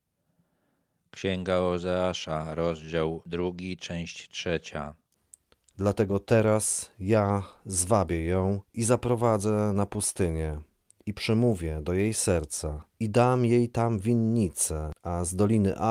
Księga Ozeasza, rozdział drugi, część trzecia. Dlatego teraz ja zwabię ją i zaprowadzę na pustynię i przemówię do jej serca i dam jej tam winnicę, a z doliny